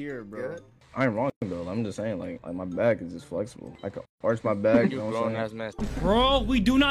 here, bro. Good? I ain't wrong though. I'm just saying, like, like my back is just flexible. I can arch my back. you know grown ass man. Bro, we do not